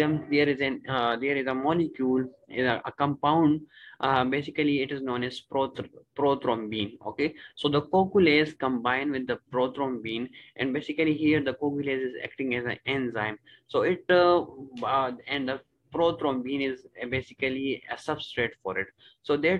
there is an uh, there is a molecule a, a compound uh, basically it is known as prothrombin okay so the coagulase combined with the prothrombin and basically here the coagulase is acting as an enzyme so it uh, and the prothrombin is basically a substrate for it so that